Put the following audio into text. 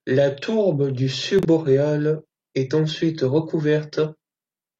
La tourbe du Subboréal est ensuite recouverte